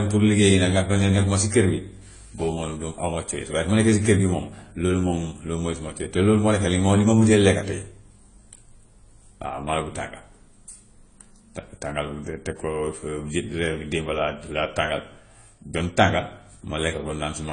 pour liggéeyi nag nga xam ne nekkuma si kër gi, boobu man boobu awuma choice, waaye bu ma nekkee si kër gi moom loolu moom, loolu mooy suma te loolu moo nekk li ma li ma mujjee lekk tey, waaw maalo bu tànga tà- tàngal ko te teg ko ji reer bi démb laa laa tàngal ba mu tànga ma lekk ko naan suma